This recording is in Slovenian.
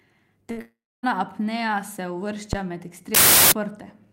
Tekmovalna apnea se uvršča med ekstremne športe.